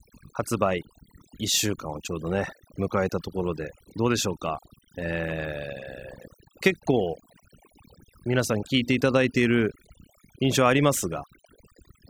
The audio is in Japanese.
発売1週間をちょうどね迎えたところでどうでしょうか、えー、結構皆さん聞いていただいている印象ありますが